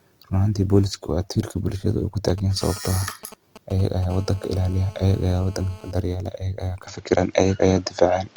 Ma antii booliisku waa tiilka booliisku ugu taagan sababtoo ah ayag aya waddanka ilaaliya, ayag aya waddanka daryeella, ayag aya ka fakiran, ayag aya difaacin,